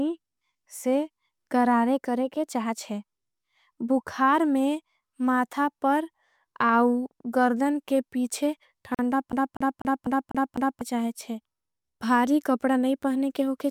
से गरारे करें के चाहें छें। बुखार में माथा पर आउ गर्दन के पीछे थंड़ा चाहें छें भारी कपड़ा नहीं पहने के हो के